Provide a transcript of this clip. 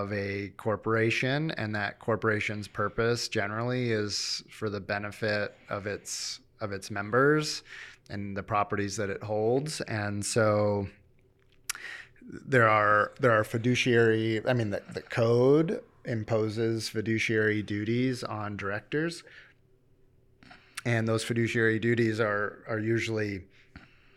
a corporation, and that corporation's purpose generally is for the benefit of its of its members and the properties that it holds. And so there are there are fiduciary i mean the, the code imposes fiduciary duties on directors. And those fiduciary duties are, are usually,